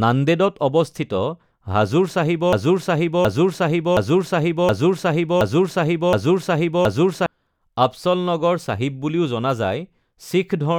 নান্দেদত অৱস্থিত, হাজুৰ চাহিবৰ আবচলনগৰ চাহিব বুলিও জনা যায়, শিখ